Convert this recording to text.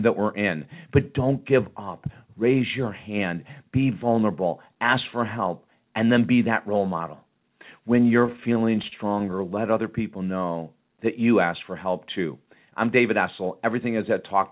that we're in. But don't give up raise your hand, be vulnerable, ask for help, and then be that role model. When you're feeling stronger, let other people know that you ask for help too. I'm David Essel. Everything is at